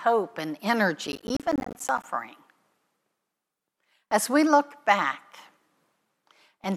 hope and energy, even in suffering. As we look back, and